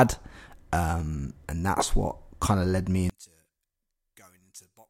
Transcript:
um, and that's what kind of led me into going into